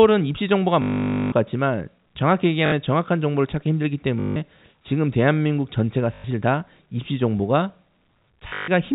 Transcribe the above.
서울은 입시 정보가 같지만 정확히 얘기하면 정확한 정보를 찾기 힘들기 때문에 지금 대한민국 전체가 사실 다 입시 정보가 찾기가